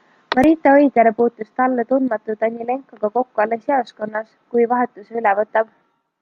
Marite Oidjärv puutus talle tundmatu Danilenkoga kokku alles jaoskonnas, kui vahetuse üle võtab.